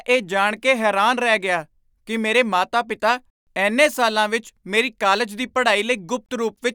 ਇਹ ਜਾਣ ਕੇ ਹੈਰਾਨ ਰਹਿ ਗਿਆ ਕੀ ਮੇਰੇ ਮਾਤਾ ਪਿਤਾ ਇੰਨੇ ਸਾਲਾਂ ਵਿੱਚ ਮੇਰੀ ਕਾਲਜ ਦੀ ਪੜ੍ਹਾਈ ਲਈ ਗੁਪਤ ਰੂਪ ਵਿੱਚ